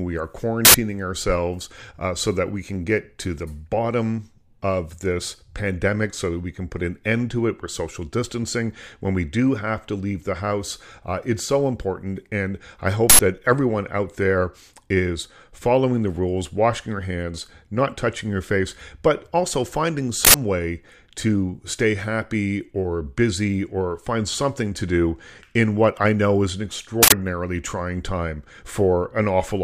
We are quarantining ourselves uh, so that we can get to the bottom of this pandemic so that we can put an end to it. We're social distancing. When we do have to leave the house, uh, it's so important. And I hope that everyone out there is following the rules, washing your hands, not touching your face, but also finding some way to stay happy or busy or find something to do in what I know is an extraordinarily trying time for an awful